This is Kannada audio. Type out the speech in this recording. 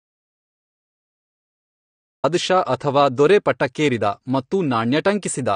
ಬಾದ್ ಷಾ ಅಥವಾ ದೊರೆ ಪಟ್ಟಕ್ಕೇರಿದ ಮತ್ತು ನಾಣ್ಯ ಟಂಕಿಸಿದ.